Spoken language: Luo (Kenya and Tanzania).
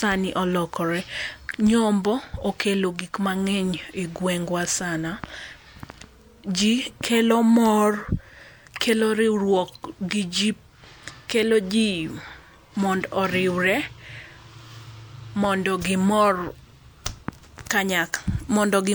masani olokore, nyombo okelo gik mang'eny e gwengwa sana ji jkelo mor kelo riwruok kelo ji mondo oriwre mondo